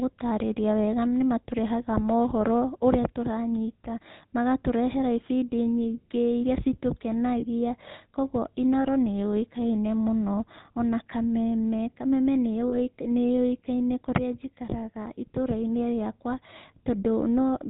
gũtaarĩria wega nĩ matũrehagĩra mohoro ũrĩa tũranyita, magatũrehere ibindi nyingĩ irĩa citũkenagia. Kwoguo Inooro nĩ yũĩkaine mũno. Ona Kameme nĩ yũĩkaine kũrĩa njikaraga itũra-ini rĩakwa tondũ no